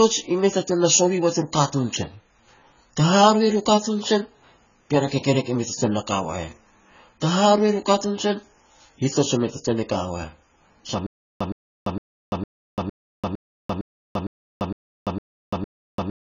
i mei ta tuan ni sovi ua turu katun jen, te haharoi riu katun jen, pean a kekerek e mei ta tuan ni ka wa heh, te haharoi war u katun jen, hitoj e mei ta tuan ni ka wu heh, sah a min